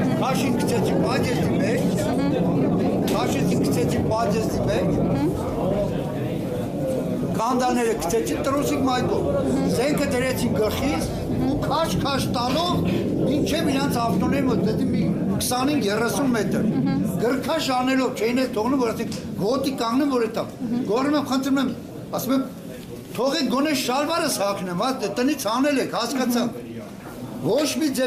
քաշին գցեցի պատեստի մեջ, քաշեցի գցեցի պատեստի մեջ, կանդալները գցեցի տրոսիկ մայկով, զենքը դրեցի գլխից, քաշ-քաշ տալով ինչեւ իրանց ավտոնեի մոտ դեպի մի 25-30 մետր գրքաշ անելով չէին էլ թողնում որ ասենք գոտի կանգնեմ որ էտա գորում եմ խնդրում եմ ասում եմ թողեք գոնե շալվարս հագնեմ հա դե տնից անել եք հասկացա ոչ մի